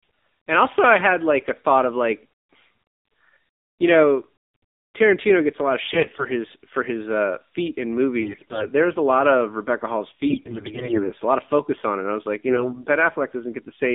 and also I had like a thought of like, you know, Tarantino gets a lot of shit for his for his uh, feet in movies, but there's a lot of Rebecca Hall's feet in the beginning of this. A lot of focus on it. I was like, you know, Ben Affleck doesn't get the same